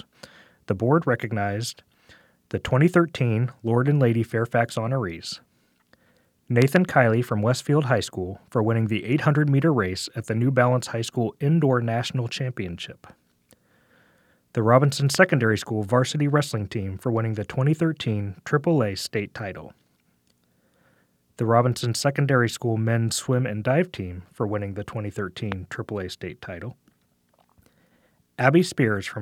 The board recognized the 2013 Lord and Lady Fairfax honorees, Nathan Kiley from Westfield High School for winning the 800 meter race at the New Balance High School Indoor National Championship the Robinson Secondary School varsity wrestling team for winning the 2013 AAA state title. The Robinson Secondary School men's swim and dive team for winning the 2013 AAA state title. Abby Spears from